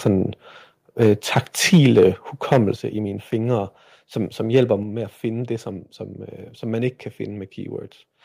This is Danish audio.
sådan øh, taktile hukommelse i mine fingre, som, som hjælper mig med at finde det, som, som, øh, som man ikke kan finde med keywords.